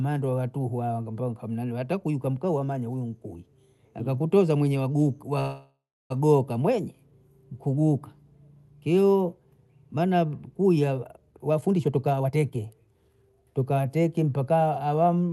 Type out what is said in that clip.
watuhu hao ambaompamnalu hata kuikwa mkoa wamanya huyu mkuyu, akakutoza mwenye maguku wagoka mwenye kuguka kio bana p- puya ya wafundishwa tuka wateke tukawateke mpaka awa